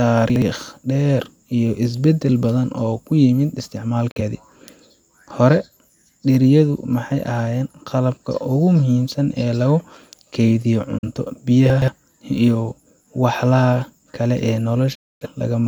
taariikh dheer iyo isbeddel badan oo ku yimid isticmaalkeeda. Hore, dheriyadu waxay ahayd qalabka ugu muhiimsan ee lagu kaydiyo cunto, biyaha iyo walxaha kale ee nolosha lagama